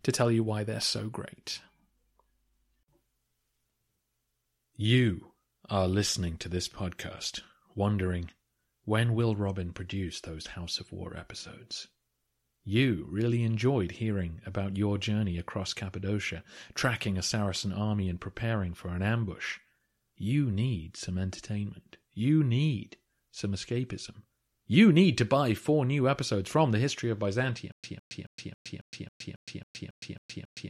to tell you why they're so great. You are listening to this podcast, wondering when will Robin produce those House of War episodes? You really enjoyed hearing about your journey across Cappadocia, tracking a Saracen army and preparing for an ambush. You need some entertainment. You need some escapism. You need to buy four new episodes from The History of Byzantium.